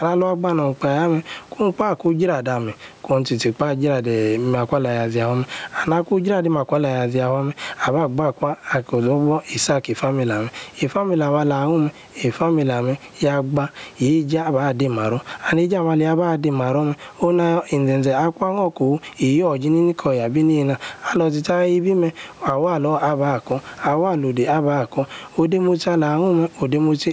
kone-kpah-kunjrada-mi. kone-tchi-tchi kpah. jradeeh nakwa-la-yhiā-ȝiafua-meh and akun-jradi-makwa la-thia-ȝiafua-meh. aba-gba-kwa. akor-odor-dor-isi aki-e-famili-ameh. e-famili-ameh alah hnun mehe-famili-ameh. ya-gba-yeije abah di-maror. and eije-ameh alia-ba-di-maror-meh. onu-nayor e-nȝe-ȝe akwan hnor kofu. e-yor-ji-nini kor-yabi-neinah. alor-tchi-tchi-ayabi-meh. awalor-aba kor. awolo-dey aba-kor. odetmotsi ala-hnun-meh. odei-motsi